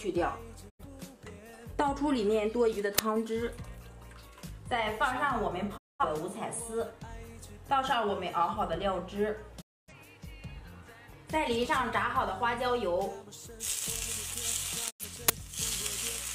去掉，倒出里面多余的汤汁，再放上我们泡的五彩丝，倒上我们熬好的料汁。再淋上炸好的花椒油。